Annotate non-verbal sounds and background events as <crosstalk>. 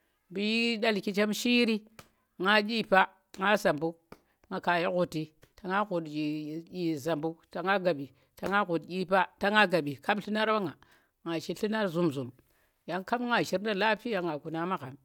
mbu yii dalki chhem shi yiri nga dyipa nga zabu̱k nga ka yi ghuti, tanga ghu̱t <unintelligible> zambu̱k ta nga nggambi ta nga ghu̱t dyipa ta nga nggambi kap nllu̱mar ɓa nga, nga shi allu̱nar zum zum yang kap nha shirida lapiya nga kuna magham